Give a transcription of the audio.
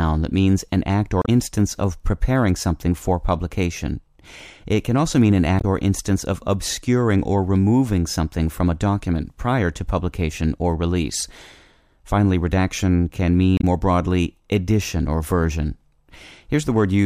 that means an act or instance of preparing something for publication. It can also mean an act or instance of obscuring or removing something from a document prior to publication or release. Finally, redaction can mean more broadly edition or version. Here's the word used